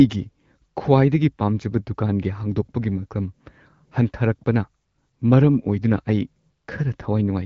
ꯑꯩꯒꯤ ꯈ꯭ꯋꯥꯏꯗꯒꯤ ꯄꯥꯝꯖꯕ ꯗꯨꯀꯥꯟꯒꯤ ꯍꯥꯡꯗꯣꯛꯄꯒꯤ ꯃꯇꯝ ꯍꯟꯊꯔꯛꯄꯅ ꯃꯔꯝ ꯑꯣꯏꯗꯨꯅ ꯑꯩ ꯈꯔ ꯊꯋꯥꯏ ꯅꯨꯡꯉꯥꯏꯇꯦ꯫